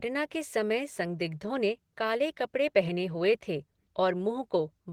घटना के समय संदिग्धों ने काले कपड़े पहने हुए थे और मुंह को